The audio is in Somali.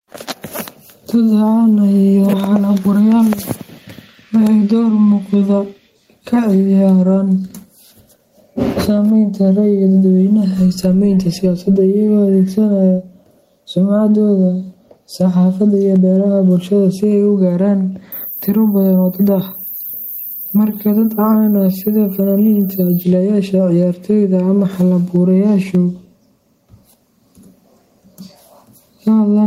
Dad caan ah iyo hal abuurayaal waxay door muuqda ka ciyaaraan sameynta rayiga dadweynaha iyo saameynta siyaasadda iyagoo adeegsanaya sumcaddooda, saxaafadda, iyo baraha bulshada si ay u gaaraan tiro badan oo dad ah. Marka ay dad caan ah sida fanaaniinta, jilayaasha, ciyaartooyda ama hal abuurayaashu ka hadlaan